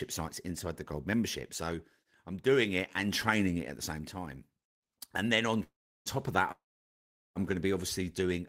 sites inside the gold membership. So I'm doing it and training it at the same time. And then on top of that, I'm going to be obviously doing